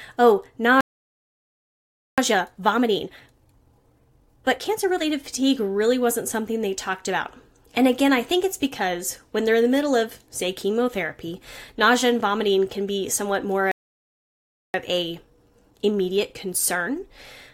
oh, nausea, vomiting. But cancer related fatigue really wasn't something they talked about. And again, I think it's because when they're in the middle of, say, chemotherapy, nausea and vomiting can be somewhat more of a immediate concern.